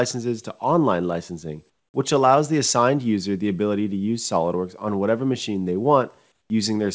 licenses to online licensing, which allows the assigned user the ability to use SOLIDWORKS on whatever machine they want using their